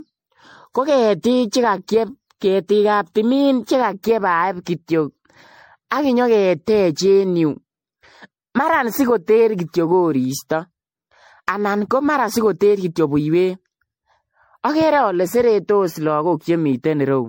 ko ketiik che kakiep ketiik ab tumiin che kakiepaep kityoi aginyoo keteech en Yuu mara sikoteer kityoi koristoi anan ko mara sikoteer kityoi buiywet agere ale seretos lagook chemiten yuu